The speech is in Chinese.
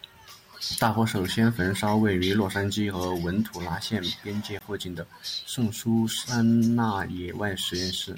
大火首先焚烧位于洛杉矶和文图拉县边界附近的圣苏珊娜野外实验室